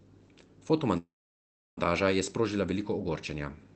Fotomontaža je sprožila veliko ogorčenja.